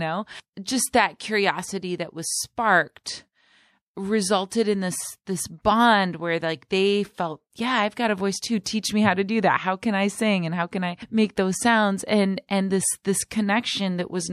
know, just that curiosity that was sparked resulted in this this bond where like they felt yeah, I've got a voice too. Teach me how to do that. How can I sing and how can I make those sounds? And and this this connection that was